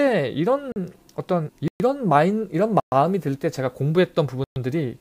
이런 어떤 이런 마인 이런 마음이 들 때 제가 공부했던 부분들이